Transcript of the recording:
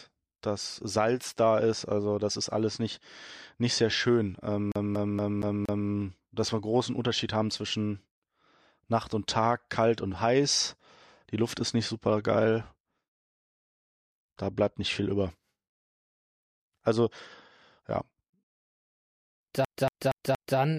dass Salz da ist. Also das ist alles nicht, nicht sehr schön. Ähm, dass wir großen Unterschied haben zwischen Nacht und Tag, kalt und heiß. Die Luft ist nicht super geil. Da bleibt nicht viel über. Also, ja. Dann